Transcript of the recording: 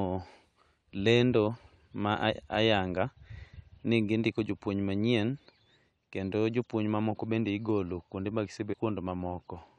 lendo ma ayanga ni gindiko jopuony manyieny kendo jopuony mamoko bende igolo kuond mamoko.